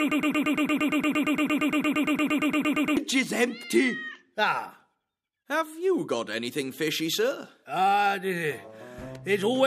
fridge is empty. Ah. Have you got anything fishy, sir? Ah, uh, there's always